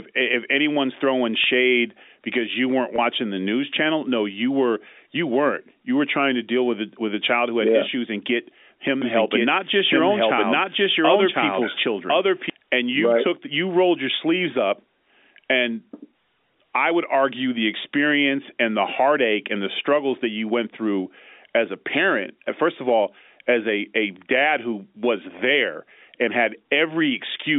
if anyone's throwing shade because you weren't watching the news channel, no, you were you weren't. You were trying to deal with a, with a child who had yeah. issues and get him help, and not just your own child, other people's children. And you right. took you rolled your sleeves up, and I would argue the experience and the heartache and the struggles that you went through as a parent. First of all, as a, a dad who was there and had every excuse